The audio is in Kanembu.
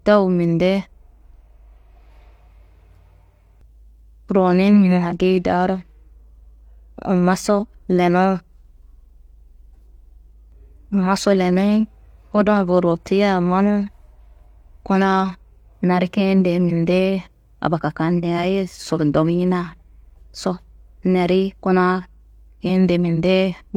kitawu minde ruwuninmina geyi daaro wummaso lenuwu ngaso lenin fudungu ruwutuya manuwu kuna nari keyende mindeye aba kakandeyaso doyinaso neri kuna keyende mindeye